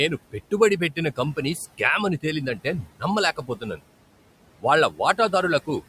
నేను పెట్టుబడి పెట్టిన కంపెనీ స్కామ్ అని తేలిందంటే నమ్మలేకపోతున్నాను. వాళ్ళ వాటాదారులకు